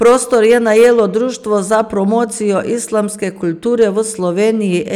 Prostor je najelo društvo za promocijo islamske kulture v Sloveniji